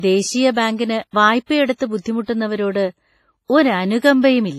ദേശീയ ബാങ്കിന് വായ്പയെടുത്ത് ബുദ്ധിമുട്ടുന്നവരോട് ഒരു അനുകമ്പയും ഇല്ല.